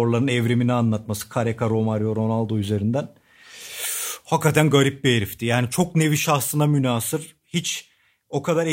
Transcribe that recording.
evrimini anlatması. Kareka Romario Ronaldo üzerinden. Hakikaten garip bir herifti. Yani çok nevi şahsına münasır. Hiç o kadar